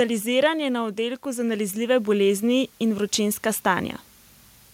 Hospitaliziran je na oddelku za nalezljive bolezni in vročinska stanja.